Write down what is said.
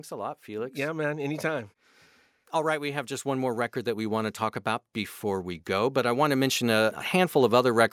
a lot, Felix. Yeah, man. Anytime. All right, we have just one more record that we want to talk about before we go, but I want to mention a handful of other records